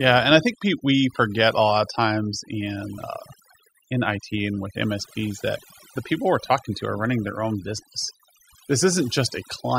Yeah, and I think Pete, we forget a lot of times in uh, in IT and with MSPs that the people we're talking to are running their own business. This isn't just a client